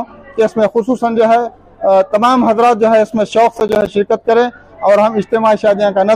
कि इसमें खसूस जो है तमाम हजरात जो है इसमें शौक़ से जो है शिरकत करें और हम इज्तमी शादियाँ का